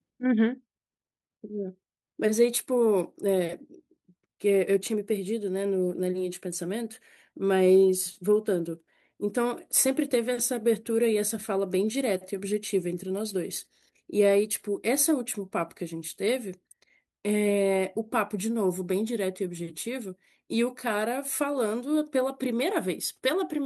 Uhum. mas aí, tipo, é, que eu tinha me perdido, né, no- na linha de pensamento, mas voltando. Então, sempre teve essa abertura e essa fala bem direta e objetiva entre nós dois. E aí, tipo, esse último papo que a gente teve é, o papo de novo, bem direto e objetivo, e o cara falando pela primeira vez, pela primeira